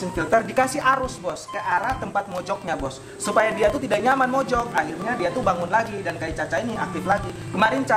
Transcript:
filter dikasih arus bos ke arah tempat mojoknya bos supaya dia tuh tidak nyaman mojok akhirnya dia tuh bangun lagi dan kayak caca ini aktif lagi kemarin